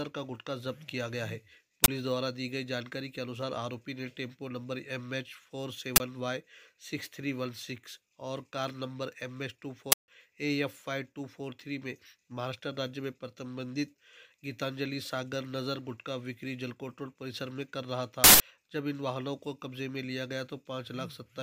का गुटखा जब्त किया गया है पुलिस द्वारा दी गई जानकारी के अनुसार आरोपी ने tempo number M H four seven Y six three one six और car number M S two four A F five two four three में महाराष्ट्र राज्य में प्रतिबंधित गीतांजलि सागर नज़र गुटखा विक्री रोड परिसर में कर रहा था जब इन वाहनों को कब्जे में लिया गया तो पाँच लाख सत्ताईस